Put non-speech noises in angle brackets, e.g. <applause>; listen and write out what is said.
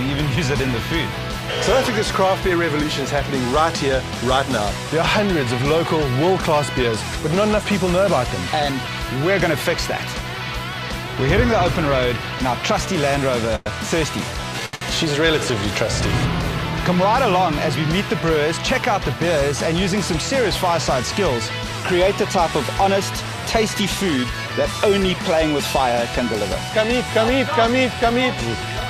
we even <laughs> use it in the food. South Africa's craft beer revolution is happening right here, right now. There are hundreds of local, world-class beers, but not enough people know about them. And we're going to fix that. We're hitting the open road in our trusty Land Rover, Thirsty. She's relatively trusty. Come right along as we meet the brewers, check out the beers, and using some serious fireside skills, create the type of honest, tasty food that only playing with fire can deliver. Come eat, come eat, come eat, come eat. <laughs>